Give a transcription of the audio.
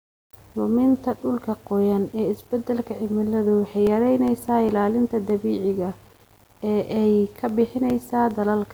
Luminta dhulka qoyan ee isbedelka cimiladu waxay yaraynaysaa ilaalinta dabiiciga ah ee ay ka bixiyaan daadadka.